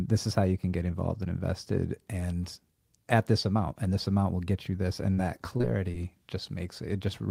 this is how you can get involved and invested, and at this amount and this amount will get you this and that clarity just makes it just